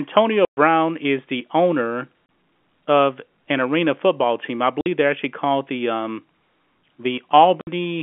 Antonio Brown is the owner of an arena football team. I believe they're actually called the um, the Albany